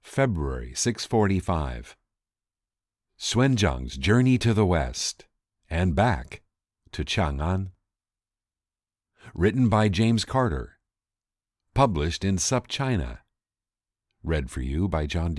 February 645. Xuanzang's Journey to the West and Back to Chang'an. Written by James Carter. Published in Sup China. Read for you by John